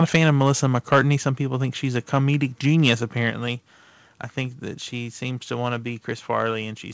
a fan of Melissa McCarthy. Some people think she's a comedic genius apparently. I think that she seems to want to be Chris Farley and she's